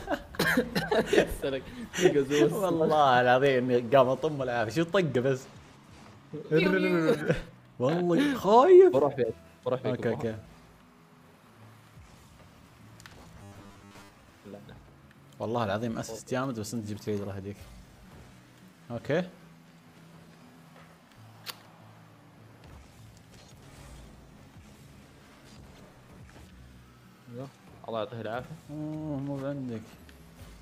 سلك والله العظيم قام اطم العافيه شو طقه بس والله خايف بروح بيت بروح بيت اوكي اوكي والله العظيم اسست جامد بس انت جبت العيد الله يهديك اوكي الله يعطيه العافيه اوه مو عندك